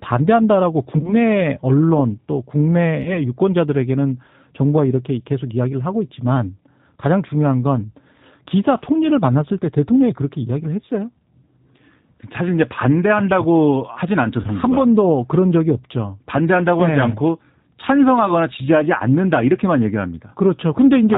반대한다라고 국내 언론 또 국내의 유권자들에게는 정부가 이렇게 계속 이야기를 하고 있지만 가장 중요한 건 기사 통일을 만났을 때 대통령이 그렇게 이야기를 했어요. 사실 이제 반대한다고 그렇죠. 하진 않죠 정부가 한 번도 그런 적이 없죠. 반대한다고 네. 하지 않고 찬성하거나 지지하지 않는다 이렇게만 얘기합니다. 그렇죠. 근데 이제